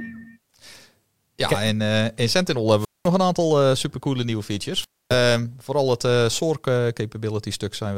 Ja, en eh, in Sentinel hebben een aantal uh, supercoole nieuwe features. Ehm, vooral het uh, capability stuk zijn we